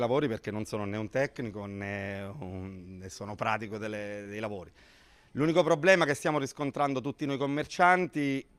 lavori perché non sono né un tecnico né, un, né sono pratico delle, dei lavori. L'unico problema che stiamo riscontrando tutti noi commercianti